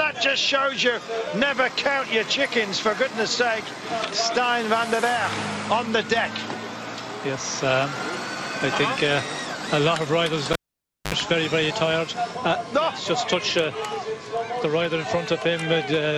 that just shows you never count your chickens, for goodness sake. Stijn Vandenbergh on the deck. Yes, um, I think uh, a lot of riders very, very tired. Uh, no. Just touch uh, the rider in front of him, uh,